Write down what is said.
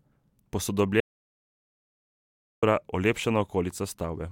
Posodobljena olepšana okolica stavbe.